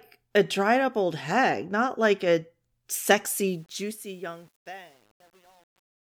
a dried up old hag, not like a sexy, juicy young thing that we all once